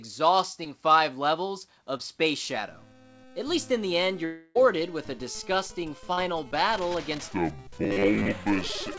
exhausting five levels of Space Shadow. At least in the end, you're rewarded with a disgusting final battle against a bulbous